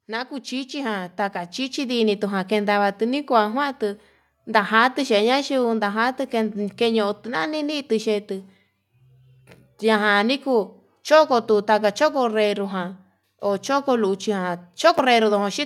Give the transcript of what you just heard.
naku chichiján taka chichi ndinitu najen, davatuu nikuan njuantu tuu ndajatu xheña xheñatu ndajatuu keñan keñan tinitu xhetuu yajanikuu chokoto chokonrero ján ho choko luchi jan chocorrero